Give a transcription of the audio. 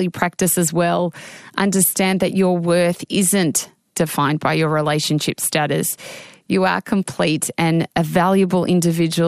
practice as well. Understand that your worth isn't defined by your relationship status. You are complete and a valuable individual,